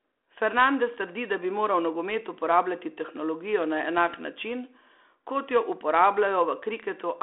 Fernandes trdi, da bi moral nogomet uporabljati tehnologijo na enak način, kot jo uporabljajo v kriketu